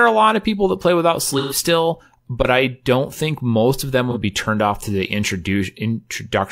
are a lot of people that play without sleeves still but I don't think most of them would be turned off to the introduction